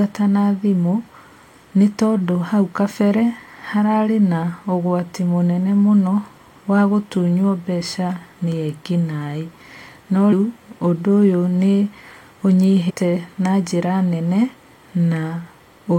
na thimũ, nĩ tondũ hau kabere hararĩ na ũgwati mũnene mũno wa gũtunywo mbeca nĩ ekinaĩ. No rĩu ũndũ ũyũ nĩ ũnyihĩte na njĩra nene na